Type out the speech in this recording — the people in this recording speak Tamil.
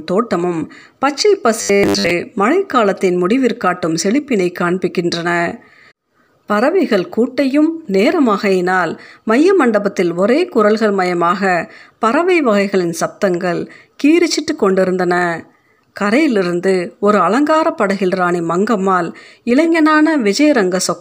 தோட்டமும் பச்சை பசேல் என்று மழைக்காலத்தின் முடிவிற்காட்டும் செழிப்பினை காண்பிக்கின்றன பறவைகள் கூட்டையும் நேரமாகையினால் மைய மண்டபத்தில் ஒரே குரல்கள் மயமாக பறவை வகைகளின் சப்தங்கள் கீரிச்சிட்டு கொண்டிருந்தன கரையிலிருந்து ஒரு அலங்கார படகில் ராணி மங்கம்மாள் இளைஞனான விஜயரங்க